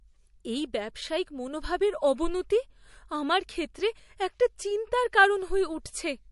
এই ব্যবসায়িক মনোভাবের অবনতি আমার ক্ষেত্রে একটা চিন্তার কারণ হয়ে উঠছে।